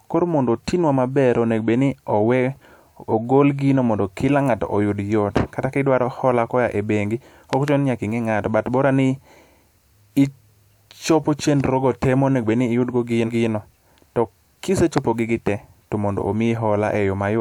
koro mondo otinwa maber, onego obedni ogol gino mondo kila ng'ato oyud yot, kata kidwaro hola koa e bengi, ok ochuno ni nyaka ing'e ng'ato, but bora ni ichopo chenrogo te monego bedni iyudgo gino, to kisechopo gigi te, to mondo omiyi hola e yo mayot